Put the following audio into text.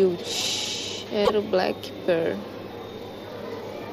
Beauty. Era o Black Pearl.